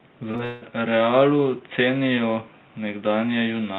V Realu cenijo nekdanje junake.